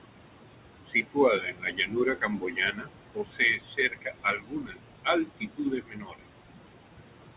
Situada en la llanura camboyana, posee cerca algunas altitudes menores.